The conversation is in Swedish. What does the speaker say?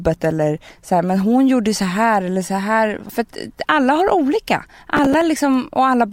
eller så här, men hon gjorde så här eller så här. För att alla har olika. Alla liksom, och alla